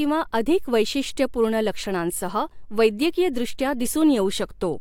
किंवा अधिक वैशिष्ट्यपूर्ण लक्षणांसह वैद्यकीयदृष्ट्या दिसून येऊ शकतो.